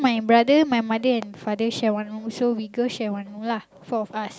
my brother my mother and father share one room so we girl share one room lah four of us